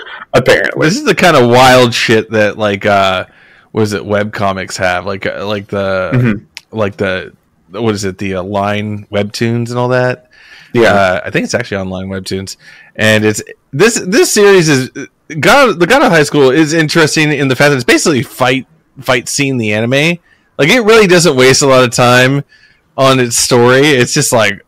apparently this is the kind of wild shit that like uh was it web comics have like uh, like the mm-hmm. like the what is it the uh, line webtoons and all that. Yeah, uh, I think it's actually online webtoons, and it's this this series is God the God of High School is interesting in the fact that it's basically fight fight scene the anime. Like it really doesn't waste a lot of time on its story. It's just like,